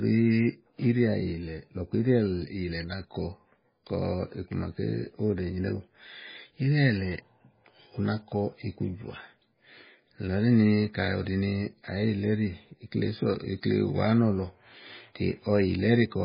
ɖí íɖìàyìlɛ lɔ̀ku íɖìàyìlɛ na kɔ, kɔ iku maké ówo ɖèe nyréwu íɖìàyìlɛ, u na kɔ ikujɔ̀à nìlɔ ɖínì kayi ù ɖini àá yilɛ íɖì ikle èé sɔ, ikle wàa ánɔ̀lɔ tè ɔwɔ yìlɛ̀ íɖì kɔ